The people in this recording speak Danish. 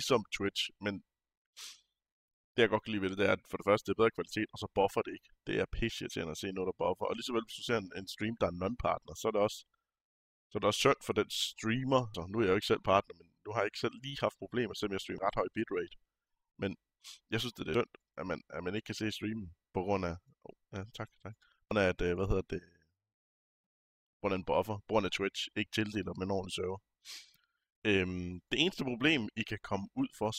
ligesom Twitch, men det jeg godt kan lide ved det, det er, at for det første, det er bedre kvalitet, og så buffer det ikke. Det er pisse til at se noget, der buffer. Og lige så vel, hvis du ser en, en stream, der er non-partner, så er det også så er det også synd for den streamer, altså nu er jeg jo ikke selv partner, men nu har jeg ikke selv lige haft problemer, selvom jeg streamer ret høj bitrate. Men jeg synes, det er synd, at man, at man ikke kan se streamen på grund af... Oh, ja, tak, tak. På grund af, at, øh, hvad hedder det... På grund af en buffer, på grund af Twitch ikke tildeler med en ordentlig server. Øhm, det eneste problem, I kan komme ud for,